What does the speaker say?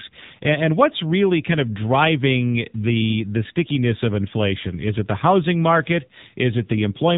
And, and what's really kind of driving the the stickiness of inflation? Is it the housing market? Is it the employment